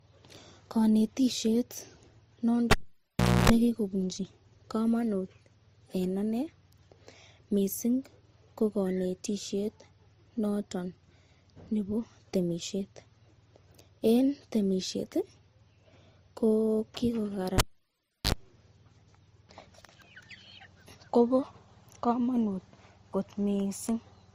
Konetishet nondon ne kigobunchi komonut en ane mising kokonetishet noton nebo temisiet, en temisiet ko kigokararanit, ogo komonut kot mising